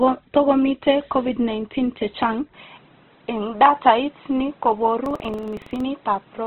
tokomite COVID-19,chechang eng datait ni keboru eng misinitab